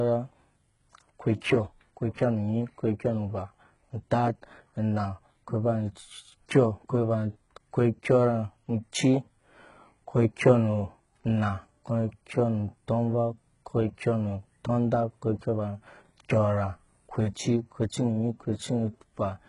okop ekyɔ okop ekyo nu onyi okop ekyo nu enva okop ekyo nu entat okop ekyo nu enna okop ekyo nu enyɔ okop ekyo nu enci okop ekyo nu tɔmva okop ekyo nu tundat, okop ekyo nu kyɔra okop oci okop oci nu enyi okop oci nu enva